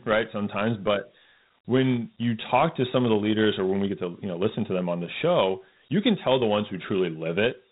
right? Sometimes, but when you talk to some of the leaders, or when we get to you know listen to them on the show, you can tell the ones who truly live it.